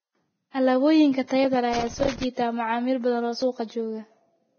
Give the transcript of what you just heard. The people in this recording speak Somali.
Alaabooyinka tayada leh ayaa soo jiita macaamiil badan oo suuqa jooga.